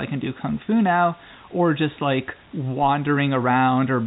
can do kung fu now or just like wandering around or